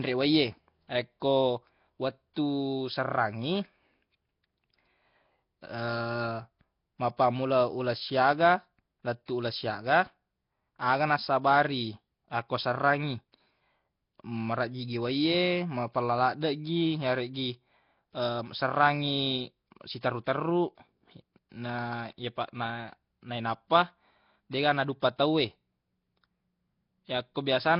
menreq wai e yakko wettu sarrangngi mappammula uleng siaga lettuq uleng siaga aga nassabari akko sarrangngi marejjiggi wai e mapella laddeq gi yareggi sarrangngi siterruq-terruq na- yepaq na- nainappa degga na duppa tawwe yakko biasanna